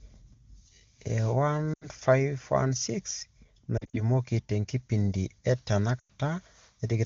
1,516 naipimoki tenkipindi e tenakata